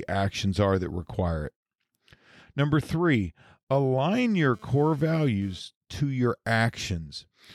actions are that require it. Number three, align your core values to your actions